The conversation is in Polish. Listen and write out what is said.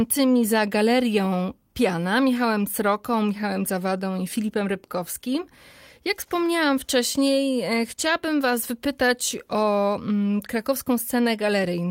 stojącymi za galerią Piana, Michałem Croką, Michałem Zawadą i Filipem Rybkowskim. Jak wspomniałam wcześniej, y, chciałabym Was wypytać o mm, krakowską scenę galeryjną.